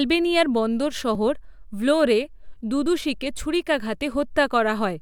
আলবেনিয়ার বন্দর শহর ভ্লোরে দুদুশিকে ছুরিকাঘাতে হত্যা করা হয়।